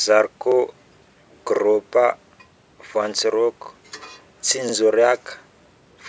zarikô, grôpa, voantsirôko, tsinjoriaja,